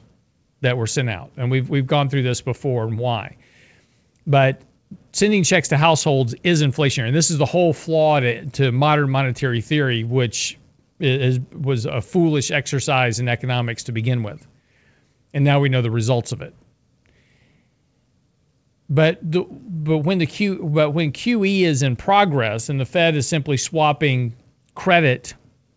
that were sent out, and we've we've gone through this before and why. But sending checks to households is inflationary. And this is the whole flaw to, to modern monetary theory, which is, was a foolish exercise in economics to begin with. And now we know the results of it. But the, but when the Q but when QE is in progress and the Fed is simply swapping credit